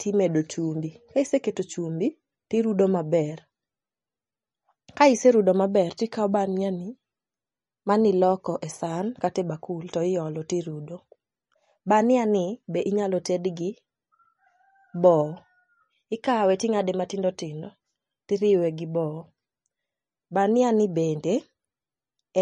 timedo chumbi kiseketo chumbi tirudo maber. Ka iserudo maber tikawo bania ni maniloko e san kate bakul to iolo tirudo. Bania ni be inyalo ted gi bo. Ikawo ting'ade matindotindo tiriwe gi boo. Bania ni bende